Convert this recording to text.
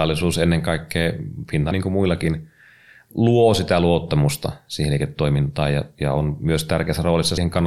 digitaalisuus ennen kaikkea Finnaarilla niin kuin muillakin luo sitä luottamusta siihen liiketoimintaan ja, ja on myös tärkeässä roolissa siihen